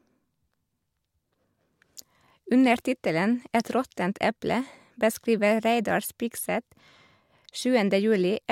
Under tittelen «Et råttent eple» beskriver Reidar Spigseth 7. juli